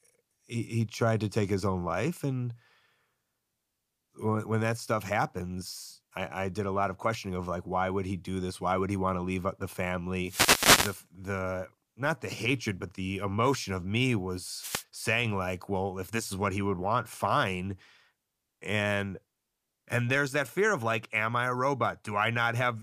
he, he tried to take his own life and when, when that stuff happens, I, I did a lot of questioning of like why would he do this? Why would he want to leave uh, the family? The the not the hatred, but the emotion of me was saying like, well, if this is what he would want, fine. And and there's that fear of like, am I a robot? Do I not have